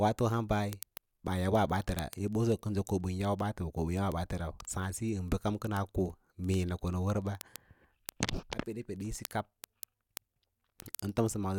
waato nambai ɓaa yawaa ɓaatəra ye ɓoso kənso ko ɓən yau ɓaatəu ko ɓə yawad ɓaatə rau, saãd siyo ndə kə kəna ko mee nə ko nə wər ba peɗepeɗe íisi kab ən tomsə maaso